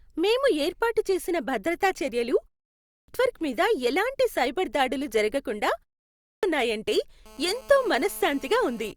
మేము ఏర్పాటు చేసిన భద్రతా చర్యలు నెట్వర్క్ మీద ఎలాంటి సైబర్ దాడులు జరగకుండా అడ్డుకున్నాయంటే ఎంతో మనశ్శాంతిగా ఉంది.